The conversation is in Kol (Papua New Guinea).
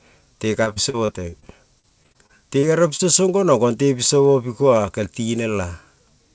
te ka pisomo teng ka te ka pisomo teng tekere piso long gonon kong te pisomo piko a kel tinel